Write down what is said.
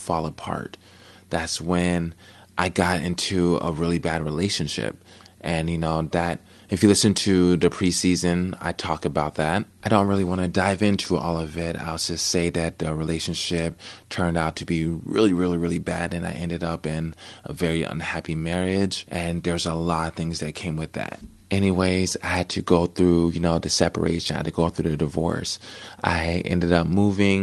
fall apart. That's when I got into a really bad relationship. And, you know, that if you listen to the preseason, I talk about that. I don't really want to dive into all of it. I'll just say that the relationship turned out to be really, really, really bad, and I ended up in a very unhappy marriage. And there's a lot of things that came with that anyways, I had to go through, you know, the separation. I had to go through the divorce. I ended up moving